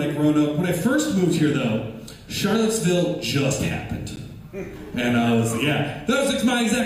like Roanoke. When I first moved here, though, Charlottesville just happened. And I was, yeah, that was my exact